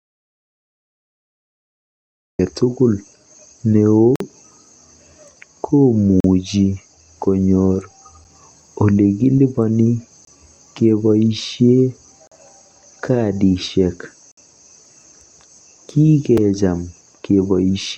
tugul neoo ako kikecham keboisie